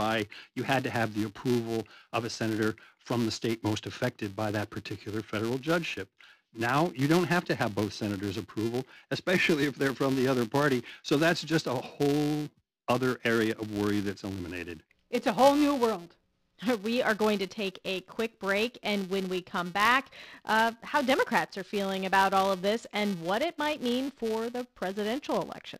you had to have the approval of a senator from the state most affected by that particular federal judgeship. Now you don't have to have both senators' approval, especially if they're from the other party. So that's just a whole other area of worry that's eliminated. It's a whole new world. We are going to take a quick break. And when we come back, uh, how Democrats are feeling about all of this and what it might mean for the presidential election.